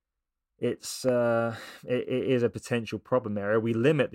It's uh, it, it is a potential problem area. We limit